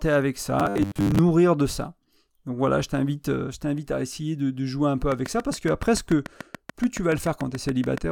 avec ça et de te nourrir de ça. Donc voilà, je t'invite, euh, je t'invite à essayer de, jouer un peu avec ça, parce que après, ce que, plus tu vas le faire quand tu es célibataire